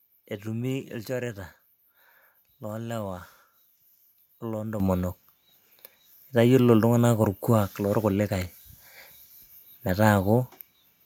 ,etumi ilchoreta, loolewa oloo ntomonok. Itayiolo iltunganak olkuuak loorkulikae, metaaku